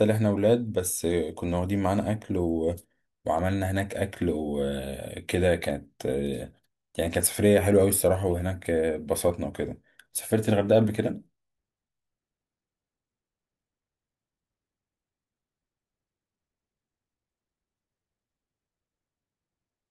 اللي احنا ولاد بس كنا واخدين معانا اكل و... وعملنا هناك اكل وكده كانت يعني كانت سفريه حلوه قوي الصراحه وهناك اتبسطنا وكده سافرت الغردقه قبل كده